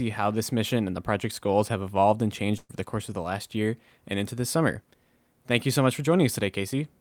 how this mission and the project's goals have evolved and changed over the course of the last year and into this summer. Thank you so much for joining us today, Kacie.